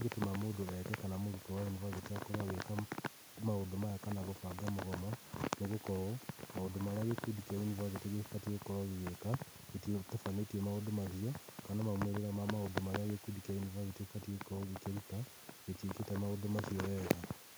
mangĩtũma mũndũ eke kana mũrutwo wa yunivasĩtĩ akorwo agĩka maũndũ maya kana gũbanga mũgomo nĩ gũkorwo maũndũ marĩa gĩkundi kĩa yunivasĩtĩ gĩbatiĩ gũkorwo gĩgĩka, gĩtitabanĩtie maũndũ macio kana maumĩrĩrama maũndũ marĩa gĩkundi kĩa yunivasĩtĩ gĩbatiĩ gũkorwo gĩkĩruta gĩtiĩkĩte maũndũ macio wega.